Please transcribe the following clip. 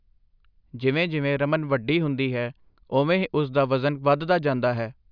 ਜਿਵੇਂ-ਜਿਵੇਂ ਰਮਨ ਵੱਡੀ ਹੁੰਦੀ ਹੈ, ਓਵੇਂ ਹੀ ਉਸ ਦਾ ਵਜ਼ਨ ਵੱਧਦਾ ਜਾਂਦਾ ਹੈ।